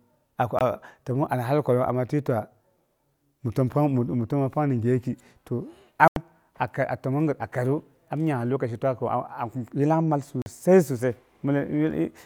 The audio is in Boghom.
təmong hal kwaom mi təma pangni gheki. Toh am yangha lokashi twa to am kum yilangmal sosai sosai,